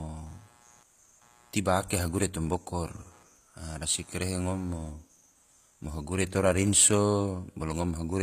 tiba ake hagure toma bokor, rasi kare ngom mahagure toma rinso bolo ngom hagure